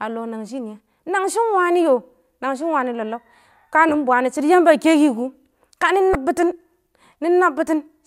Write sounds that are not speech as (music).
a lɔ nangshɪ nɪyɛ, nangshɪ ɪng wanɪ yɔ nangshɪ ɪng wanɪ lɔb lɔb (noise) kanɪ bwaantɪn shɪdo yamba a kɛ kʊ, kanɪ bɪtɪn